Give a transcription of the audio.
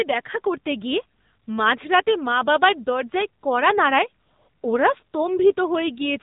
দেখা করতে গিয়ে মাঝরাতে মা বাবার দরজার কড়া নাড়ায় ওরা স্তম্ভিত হয়ে গিয়েছিল।